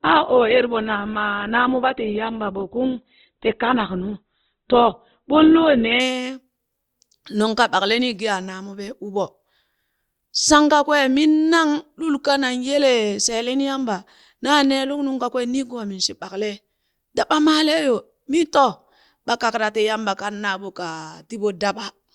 aa o ere ɓo naa mat naamuɓa ti yamba ɓo kung ti kanak nu to ɓollo nee nungka ɓakle nii gee aa naamuɓee u ɓo, shankaween min nang lul kanan yele shee lin yamba naa ne luk nuŋ kakween niigoomin shi ɓakale daɓamaaleeyo, mii to ɓa kakra ti Yamba kan naa ɓo kaa ti ɓo daɓa